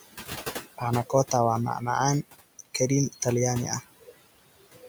Pannacotta waa macmacaan kareem Talyaani ah.